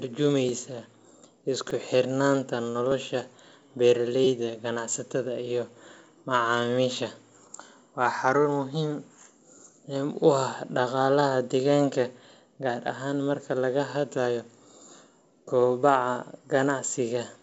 tarjumaysa isku xirnaanta nolosha beeraleyda, ganacsatada, iyo macaamiisha. Waa xarun muhiim u ah dhaqaalaha deegaanka, gaar ahaan marka laga hadlayo kobaca ganacsiga